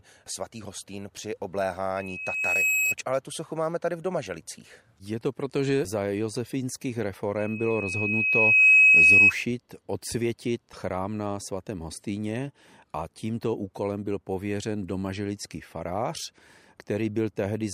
svatý Hostín při obléhání Tatary. Proč ale tu sochu máme tady v Domaželicích? Je to proto, že za josefínských reform bylo rozhodnuto zrušit, odsvětit chrám na svatém Hostýně a tímto úkolem byl pověřen domaželický farář, který byl tehdy